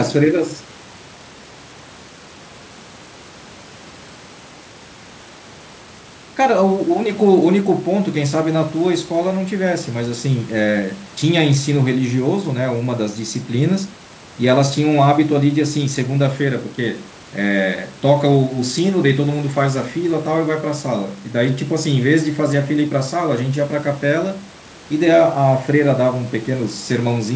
as freiras. Cara, o único, o único ponto, quem sabe na tua escola não tivesse, mas assim, é, tinha ensino religioso, né, uma das disciplinas, e elas tinham um hábito ali de assim, segunda-feira, porque é, toca o, o sino, daí todo mundo faz a fila tal e vai para a sala. E daí, tipo assim, em vez de fazer a fila e ir para a sala, a gente ia para a capela, e daí a, a freira dava um pequeno sermãozinho